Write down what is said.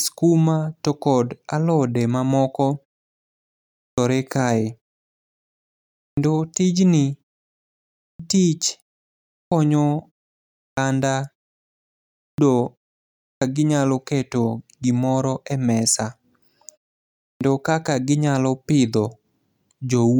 skuma to kod alode mamoko yudore kae. kendo tijni tich makonyo oganda yudo ginyalo keto gimoro e mesa kendo kaka ginyalo pidho joute